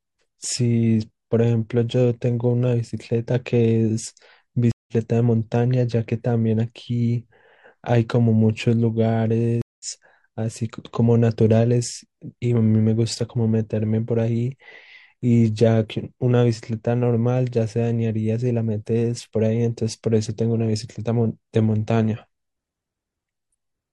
Si, por ejemplo, yo tengo una bicicleta que es bicicleta de montaña, ya que también aquí Hay como muchos lugares así c- como naturales y a mí me gusta como meterme por ahí y ya que una bicicleta normal ya se dañaría si la metes por ahí, entonces por eso tengo una bicicleta mon- de montaña.